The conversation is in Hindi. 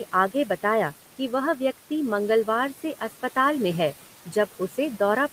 आगे बताया कि वह व्यक्ति मंगलवार से अस्पताल में है, जब उसे दौरा